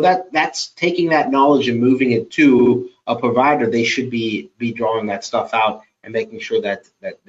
that that's taking that knowledge and moving it to a provider. They should be be drawing that stuff out and making sure that that